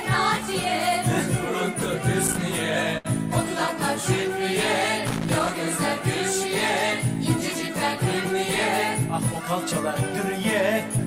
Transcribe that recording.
Hatiye Nurundur Hüsniye Okulaklar Şükrüye Yol gözler Gülşiye İncecikler Kırmiye Ah o kalçalar Dürüye O